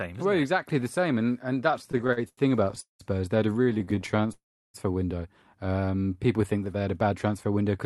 same. well, it? exactly the same, and and that's the great thing about Spurs. They had a really good transfer window. Um, people think that they had a bad transfer window because